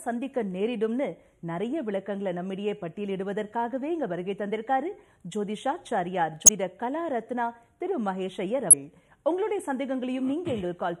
சந்திக்க நேரிடும்னு நிறைய விளக்கங்களை நம்மிடையே பட்டியலிடுவதற்காகவே இங்க வருகை தந்திருக்காரு ஜோதிஷாச்சாரியார் ஜோதிட கலா ரத்னா திரு மகேஷ் ஐயர் உங்களுடைய சந்தேகங்களையும் நீங்க எங்களுக்கு கால்